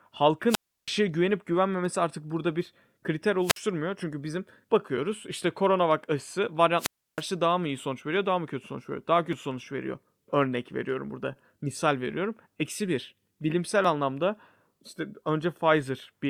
halkın aşıya güvenip güvenmemesi artık burada bir kriter oluşturmuyor. Çünkü bizim bakıyoruz işte koronavak aşısı varyantlara karşı daha mı iyi sonuç veriyor, daha mı kötü sonuç veriyor, daha kötü sonuç veriyor. Örnek veriyorum burada, misal veriyorum. Eksi bir. Bilimsel anlamda işte önce Pfizer